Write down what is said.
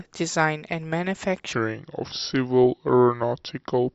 design and manufacturing of civil aeronautical